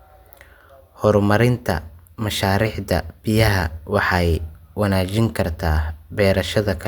Horumarinta mashaariicda biyaha waxay wanaajin kartaa beerashada